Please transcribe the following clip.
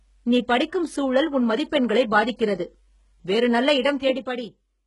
நீ படிக்கும் சூழல் உன் மதிப்பெண்களை பாதிக்கிறது! வேறு நல்ல இடம் தேடி படி.